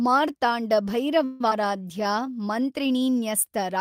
ಮಾರ್ತಾಂಡ ಭೈರವಾರಾಧ್ಯಾ ಮಂತ್ರಿಣೀನ್ಯಸ್ತ